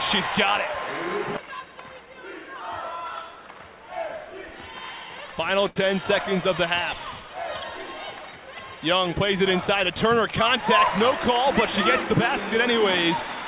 She's got it. Final 10 seconds of the half. Young plays it inside a Turner contact. No call, but she gets the basket anyways.